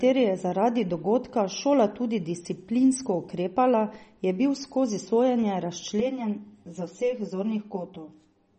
kateri je zaradi dogodka šola tudi disciplinsko ukrepala, je bil skozi sojenje razčlenjen z vseh zornih kotov.